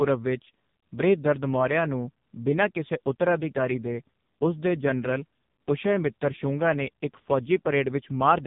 ਵਿੱਚ, ਬ੍ਰਿਹਦਰਥ ਮੌਰਿਆ ਨੂੰ ਬਿਨਾਂ ਕਿਸੇ ਉੱਤਰਾਧਿਕਾਰੀ ਦੇ ਉਸ ਦੇ ਜਨਰਲ ਪੁਸ਼ਯਮਿੱਤਰ ਸ਼ੁੰਗਾ ਨੇ ਇੱਕ ਫੌਜੀ ਪਰੇਡ ਵਿੱਚ ਮਾਰ